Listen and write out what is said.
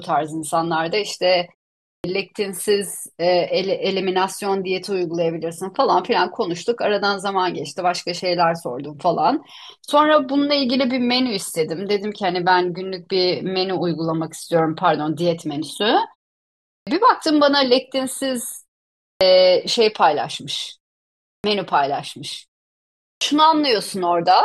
tarz insanlarda. İşte e, lektinsiz e, ele- eliminasyon diyeti uygulayabilirsin falan filan konuştuk. Aradan zaman geçti başka şeyler sordum falan. Sonra bununla ilgili bir menü istedim. Dedim ki hani ben günlük bir menü uygulamak istiyorum. Pardon, diyet menüsü. bir baktım bana lektinsiz e, şey paylaşmış. E, menü paylaşmış. şunu anlıyorsun orada.